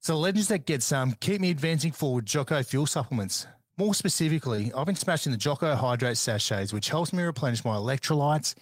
So legends that get some keep me advancing forward Jocko Fuel Supplements. More specifically, I've been smashing the Jocko Hydrate sachets, which helps me replenish my electrolytes